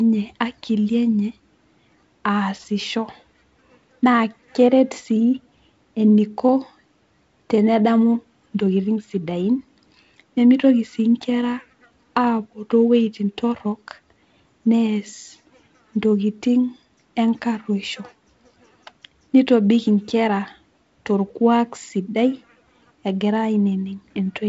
akili aasisho na keret si eniko tenedamu ntokitin sidain nimitoki si nkera apuo towuejitin toronok ntokitin enkatwerisho, nitobik nkera torkuak sidai egira aininig